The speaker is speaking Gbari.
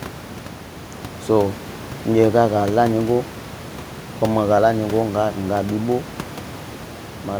So ndye he ga gala nyigo he, ga gala nyigo, nga ɓebe miga